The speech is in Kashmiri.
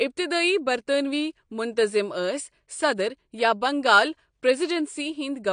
ابتدٲئی برطانوی مُنتظم ٲسۍ صدر یا بنٛگال پریزیڈنسی ہٕنٛدۍ